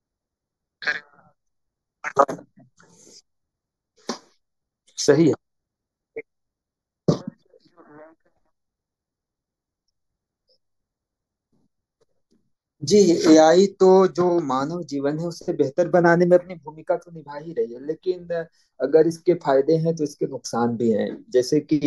सही है जी एआई तो जो मानव जीवन है उसे बेहतर बनाने में अपनी भूमिका तो निभा ही रही है लेकिन अगर इसके फायदे हैं तो इसके नुकसान भी हैं जैसे कि